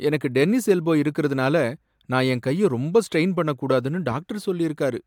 எனக்கு tennis elbow இருக்கிறதனால நான் என் கைய ரொம்ப ஸ்ட்ரெயின் பண்ணக் கூடாதுன்னு டாக்டர் சொல்லியிருக்காரு.